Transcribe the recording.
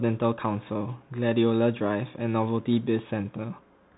Dental Council Gladiola Drive and Novelty Bizcentre